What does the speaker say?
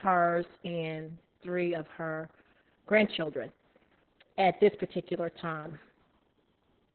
hers and three of her grandchildren at this particular time.